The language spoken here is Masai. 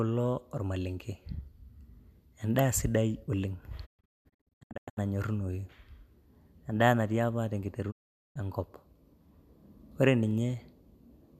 kulo ormalenke. edaa sidai oleng',edaa nanyorunoyu, edaa natii apa tenkiterunoto enkop. ore ninye,